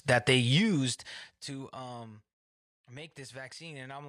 that they used to um, make this vaccine. And I'm